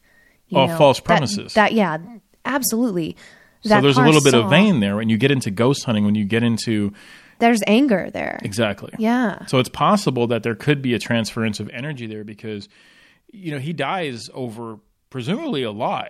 You or know, false premises! That, that yeah, absolutely. so that there's a little bit saw, of vein there when you get into ghost hunting. When you get into there's anger there. Exactly. Yeah. So it's possible that there could be a transference of energy there because, you know, he dies over presumably a lie.